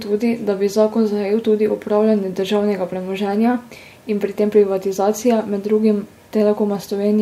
tudi, da bi zakon zajel tudi upravljanje državnega premoženja in pri tem privatizacije, med drugim Telekoma Slovenije,